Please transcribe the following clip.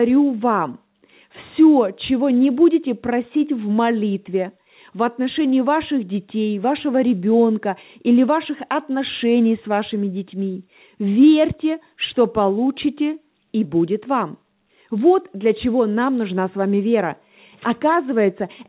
вам, все, чего не будете просить в молитве, в отношении ваших детей, вашего ребенка или ваших отношений с вашими детьми, верьте, что получите, и будет вам». Вот для чего нам нужна с вами вера – Оказывается,